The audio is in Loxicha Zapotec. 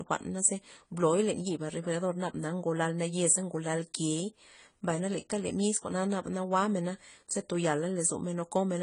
jwa'n naze bloy len yiba refrigerador naba ngolal nayeza ngolal key mbay le miska jwa'na jwa'men ze toyala lozomen o komen